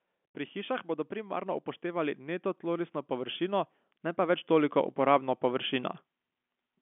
Pri hišah bodo primarno upoštevali neto tlorisno površino, ne pa več toliko uporabno površina.